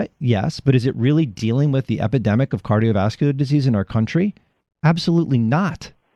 Yes. But is it really dealing with the epidemic of cardiovascular disease in our country? Absolutely not.